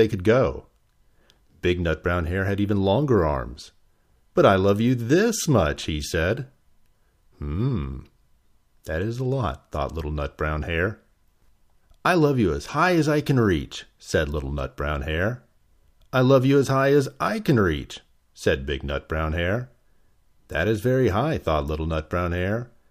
they could go. Big Nut Brown Hare had even longer arms. But I love you this much, he said. Hmm, that is a lot, thought Little Nut Brown Hare. I love you as high as I can reach, said Little Nut Brown Hare. I love you as high as I can reach, said Big Nut Brown Hare. That is very high, thought Little Nut Brown Hare.